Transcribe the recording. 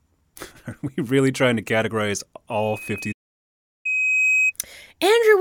Are we really trying to categorize all 50 Andrew